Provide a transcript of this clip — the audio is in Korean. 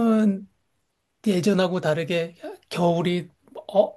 조금은 예전하고 다르게 겨울이 어,